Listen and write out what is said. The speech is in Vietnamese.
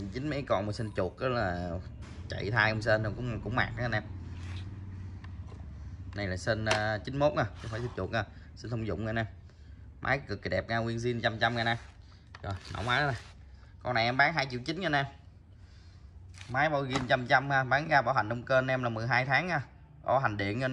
chín mấy con mà sinh chuột đó là chạy thai không sinh cũng cũng mạt đó anh em này là sinh uh, 91 nè không phải sinh chuột nè sinh thông dụng anh em máy cực kỳ đẹp nha nguyên zin trăm trăm nha anh em rồi nổ máy này con này em bán hai triệu chín nha anh em máy bao zin trăm trăm ha bán ra bảo hành động cơ anh em là 12 tháng nha bảo hành điện anh